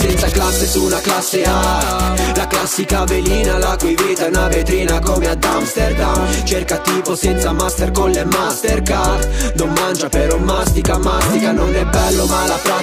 classe su una classe A La classica velina la cui vita è una vetrina come ad Amsterdam Cerca tipo senza master con le mastercard Non mangia però mastica, mastica Non è bello ma la